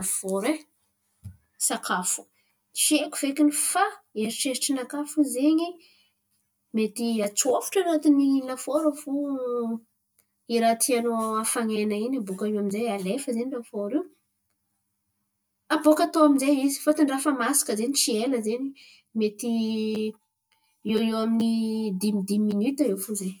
lafôro e sakafo. Tsy haiko fekiny fa eritreritrinakà fo zen̈y mety atsôfotro an̈atiny lafôro ao fo i raha tianao afan̈aina iny bôka io aminjay alefa zen̈y lafôro io. Aboaka tao aminjay izy fôtony raha efa masaka zen̈y tsy ela zen̈y mety iô iô amin'ny dimy dimy minity iô fo zen̈y.